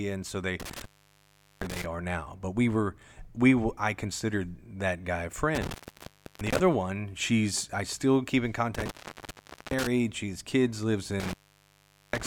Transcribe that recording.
and so they are now. But we were we w- I considered that guy a friend. other one, she's I still keep in contact married. She has kids. Lives in Texas